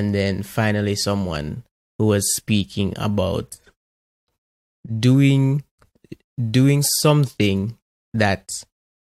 And then finally, someone who was speaking about doing doing something that